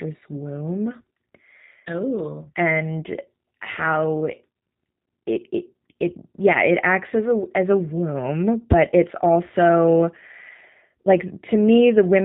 womb. Oh. And how it, it it yeah it acts as a as a womb but it's also like to me the women